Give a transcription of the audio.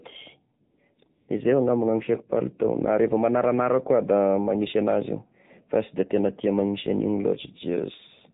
fety! Izay evao angamba gnagniseko palitao, rehefa magnaragnara koa aho da magnisy enazy io, fa sy de tena tia magnisy an'igny lôtry, satria sy,